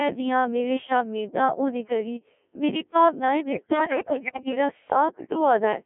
दियां मेरे शा मेदां होने करी मेरी भावनाएं दे भारै कन्नै मेरा साह् घटोआ दा ऐ।